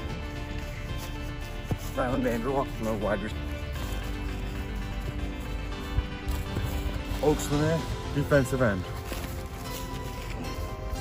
Tyler Vanderwalk from a wide Oaksman, defensive end.